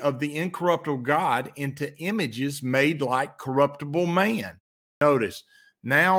of the incorruptible God into images made like corruptible man. Notice, now